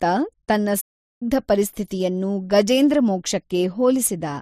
ತನ್ನ ಸಂದಿಗ್ಧ ಪರಿಸ್ಥಿತಿಯನ್ನು ಗಜೇಂದ್ರ ಮೋಕ್ಷಕ್ಕೆ ಹೋಲಿಸಿದ.